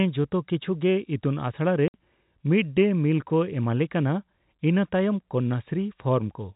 ᱡᱚᱛᱚ ᱠᱤᱪᱷᱩ ᱜᱮ ᱤᱛᱩᱱ ᱟᱥᱲᱟ ᱨᱮ ᱢᱤᱰᱼᱰᱮᱼᱢᱤᱞ ᱠᱚ ᱮᱢᱟᱞᱮ ᱠᱟᱱᱟ, ᱤᱱᱟᱹᱛᱟᱭᱚᱢ ᱠᱚᱱᱱᱟᱥᱨᱤ ᱯᱷᱚᱨᱢ ᱠᱚ ᱾